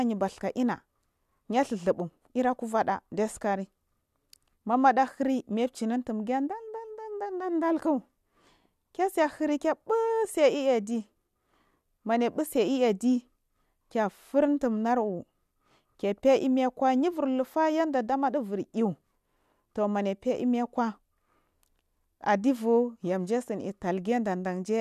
mubasu ka ina ya dhazubu iraka vaɗa ɗe tsakarima amaɗa hurama shina umtumgiya ɗam dan dan dank ɗa iɗarok kisohirke fuser indi man effuse iidi key fur intumaruh keny emi kwa yuburhlufa yanda duamu ɗabur iwu jamafe me kwa tumanu fe imakwa adivu jadatsin iwta’ge danda